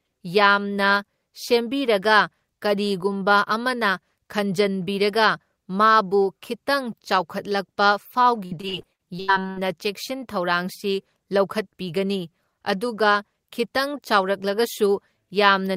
ꯌꯥꯝꯅ ꯁꯦꯝꯕꯤꯔꯒ ꯀꯔꯤꯒꯨꯝꯕ ꯑꯃꯅ ꯈꯟꯖꯟꯕꯤꯔꯒ ꯃꯥꯕꯨ ꯈꯤꯠꯇꯪ ꯆꯥꯎꯈꯠꯂꯛꯄ ꯐꯥꯎꯒꯤꯗꯤ ꯌꯥꯝꯅ ꯆꯦꯛꯁꯤꯟ ꯊꯧꯔꯥꯡꯁꯤ ꯂꯧꯈꯠꯄꯤꯒꯅꯤ, ꯑꯗꯨꯒ ꯈꯤꯠꯇꯪ ꯆꯥꯎꯔꯛꯂꯒꯁꯨ ꯌꯥꯝꯅ